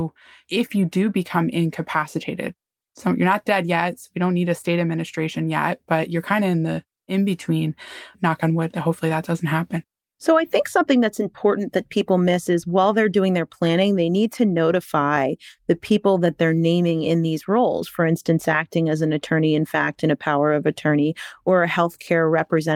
if you do become incapacitated? So you're not dead yet. So we don't need a state administration yet, but you're kind of in the in between, knock on wood, that hopefully that doesn't happen. So I think something that's important that people miss is while they're doing their planning, they need to notify the people that they're naming in these roles. For instance, acting as an attorney in fact in a power of attorney or a healthcare representative